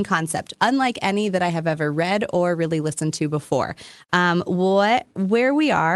concept, unlike any that I have ever read or really listened to before. Um, what where we are